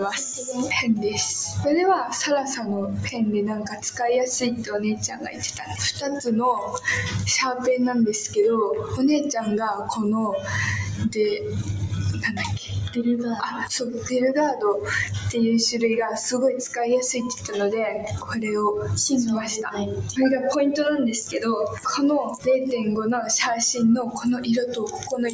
ますペンですそれはサラサのペンでなんか使いやすいってお姉ちゃんが言ってたね2つのシャーペンなんですけどお姉ちゃんがこのでデルガードあそうデルガードっていう種類がすごい使いやすいって言ったのでこれをしましたこれがポイントなんですけどこの0.5の写真のこの色とここの